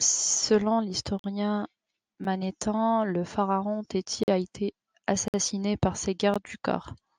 Selon l'historien Manéthon, le pharaon Téti a été assassiné par ses gardes du corps.